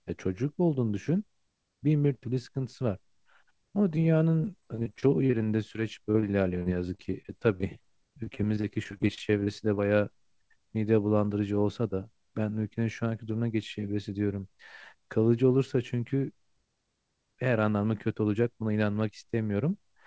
Ya çocuk olduğunu düşün, bin bir türlü sıkıntısı var. Ama dünyanın hani çoğu yerinde süreç böyle ilerliyor ne yazık ki. E tabii ülkemizdeki şu geçiş çevresi de bayağı mide bulandırıcı olsa da ben ülkenin şu anki durumuna geçiş evresi diyorum. Kalıcı olursa çünkü her anlamda kötü olacak. Buna inanmak istemiyorum.